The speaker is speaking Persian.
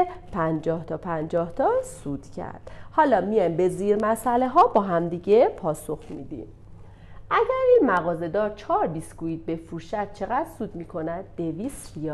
50 تا 50 تا سود کرد حالا میایم به زیر مسئله ها با همدیگه پاسخ میدیم اگر این مغازهدار چهار بیسکویت بفروشد چقدر سود میکند دویست ریال